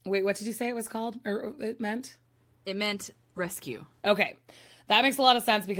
Wait, what did you say it was called or it meant? It meant rescue. Okay. That makes a lot of sense because